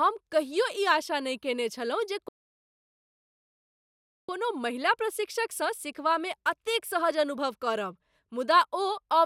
हम कहियो ई आशा नहि केने छलहुँ जे कोनो महिला प्रशिक्षकसँ सिखबामे एतेक सहज अनुभव करब, मुदा ओ